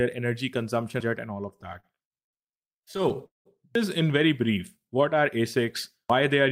their energy consumption budget, and all of that. So is in very brief what are ASICs, why they are